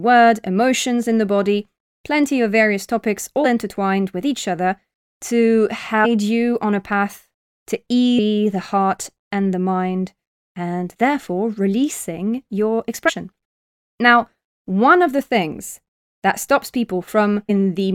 word, emotions in the body, plenty of various topics all intertwined with each other to help guide you on a path to ease body, the heart, and the mind, and therefore releasing your expression. Now, one of the things that stops people from in the